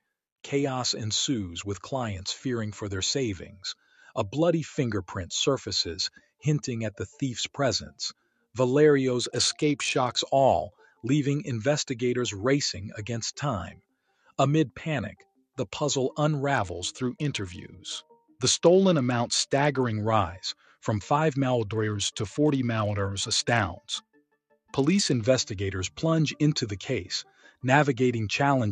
Chaos ensues with clients fearing for their savings. A bloody fingerprint surfaces, hinting at the thief's presence. Valerio's escape shocks all, leaving investigators racing against time. Amid panic, the puzzle unravels through interviews. The stolen amount's staggering rise, from 5 maldorers to 40 maldorers, astounds. Police investigators plunge into the case, navigating challenges